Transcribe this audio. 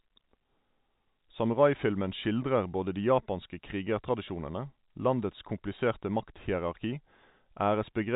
Samuraifilmen skildrer både de japanske krigertradisjonene, landets kompliserte makthierarki, æresbegrepene